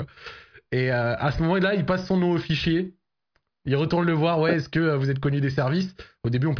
vois. Et euh, à ce moment-là, il passe son nom au fichier. Il retourne le voir, ouais, est-ce que euh, vous êtes connu des services Au début, mon